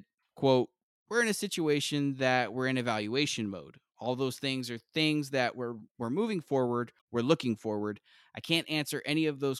"Quote: We're in a situation that we're in evaluation mode. All those things are things that we're we're moving forward. We're looking forward. I can't answer any of those